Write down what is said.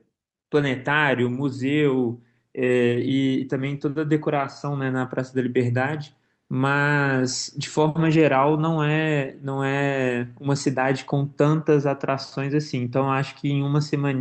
planetário, museu, eh, e também toda a decoração, né, na Praça da Liberdade, mas de forma geral não é não é uma cidade com tantas atrações assim. Então acho que em uma semaninha